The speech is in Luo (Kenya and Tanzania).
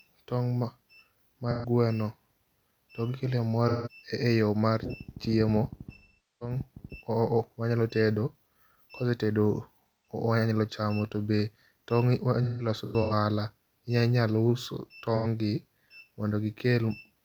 ma, mar gweno. To gikelo mor e yoo mar chiemo. ,o, wanyalo tedo, kosetedo wanyalo chamo tobe tong' wanya loso go ohala. Inyalo uso tong' gi mondo gikel